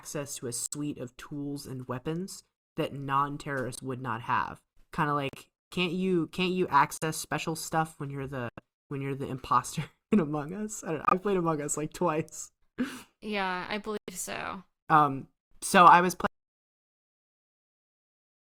access to a suite of tools and weapons that non-terrorists would not have kind of like can't you can't you access special stuff when you're the when you're the imposter in among us i don't know, i've played among us like twice yeah i believe so um so i was playing